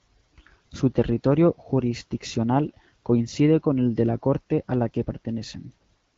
Su territorio jurisdiccional coincide con el de la Corte a la que pertenecen.